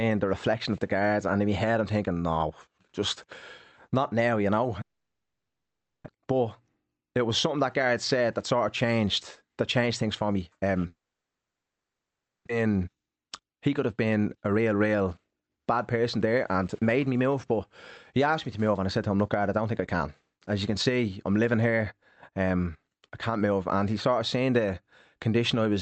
seen the reflection of the guards. And in my head, I'm thinking, no, just not now, you know. but it was something that guard said that sort of changed that changed things for me. Um, been he could have been a real, real bad person there and made me move. But he asked me to move, and I said to him, "Look, guard, I don't think I can. As you can see, I'm living here. Um, I can't move. And he started saying the condition I was